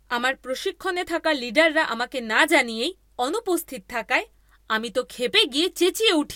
আমার প্রশিক্ষণে থাকা লিডাররা আমাকে না জানিয়েই অনুপস্থিত থাকায় আমি তো ক্ষেপে গিয়ে চেঁচিয়ে উঠি।